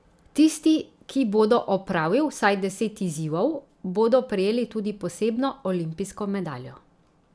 Tisti, ki bodo opravil vsaj deset izzivov, bodo prejeli tudi posebno olimpijsko medaljo.